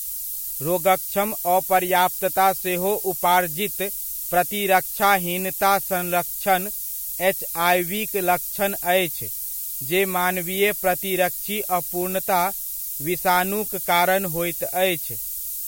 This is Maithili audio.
रोगक्षम अपर्याप्तता सेहो उपार्जित प्रतिरक्षा हीनता संलक्षण, एचआइवी'क लक्षण अछि जे मानवीय प्रतिरक्षी अपूर्णता विषाणुक कारण होइत अछि।